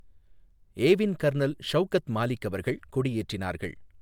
ஏவின் colonel Shaukat Malik அவர்கள் கொடியேற்றினார்கள்.